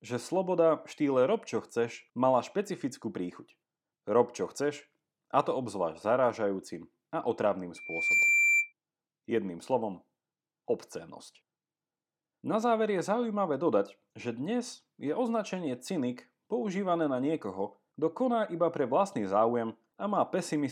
že sloboda v štýle rob čo chceš mala špecifickú príchuť. Rob čo chceš, a to obzvlášť zarážajúcim a otrávnym spôsobom. Jedným slovom, obcénosť. Na záver je zaujímavé dodať, že dnes je označenie cynik používané na niekoho, kto koná iba pre vlastný záujem a má